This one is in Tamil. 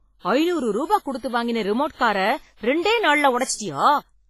ஐநூறு ரூபா குடுத்து வாங்கின ரிமோட் கார ரெண்டே நாளுல உடச்சிட்டியா?